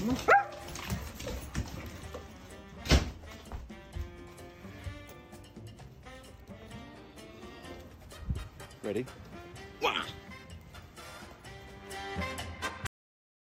Ready? Wow.